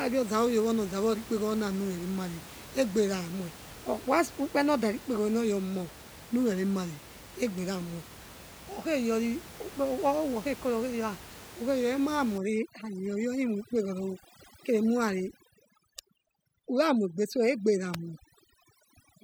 yere ond zawo orikpeghorona nureremane egbe ramae i oniother rikpeghorone or ye mo nure remane esbersmoi ukhei owo khe kuro ukheyuri emaramore amimi ove imoikpegoro keremun ne uramwigbesue egberance